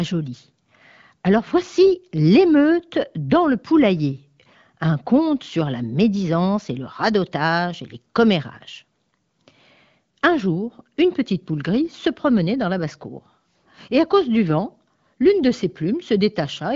joli. Alors voici l'émeute dans le poulailler, un conte sur la médisance et le radotage et les commérages. Un jour, une petite poule grise se promenait dans la basse-cour. Et à cause du vent, l'une de ses plumes se détacha